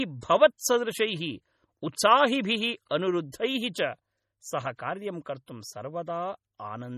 भवत्सदृशैः उत्साहिभिः अनुरुद्धैः च सह कार्यं कर्तुं सर्वदा